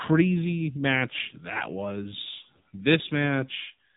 Crazy match that was. This match